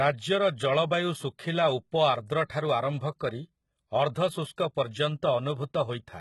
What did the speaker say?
ରାଜ୍ୟର ଜଳବାୟୁ ଶୁଖିଲା ଉପଆର୍ଦ୍ରଠାରୁ ଆରମ୍ଭ କରି ଅର୍ଦ୍ଧଶୁଷ୍କ ପର୍ଯ୍ୟନ୍ତ ଅନୁଭୂତ ହୋଇଥାଏ।